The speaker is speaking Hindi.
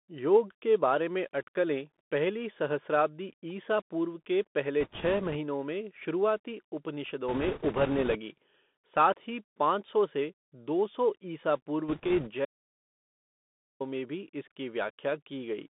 योग के बारे में अटकलें पहली सहस्राब्दी ईसा पूर्व के पहले छः महीनों में शुरुआती उपनिषदों में उभरने लगीं, साथ ही पाँच सौ से दो सौ ईसा पूर्व के जैन में भी इसकी व्याख्या की गई।